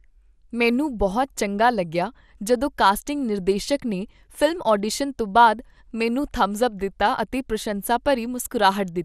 ਮੈਨੂੰ ਬਹੁਤ ਚੰਗਾ ਲੱਗਿਆ ਜਦੋਂ ਕਾਸਟਿੰਗ ਨਿਰਦੇਸ਼ਕ ਨੇ ਫ਼ਿਲਮ ਆਡੀਸ਼ਨ ਤੋਂ ਬਾਅਦ ਮੈਨੂੰ ਥੰਬਸ ਅੱਪ ਦਿੱਤਾ ਅਤੇ ਪ੍ਰਸ਼ੰਸਾ ਭਰੀ ਮੁਸਕਰਾਹਟ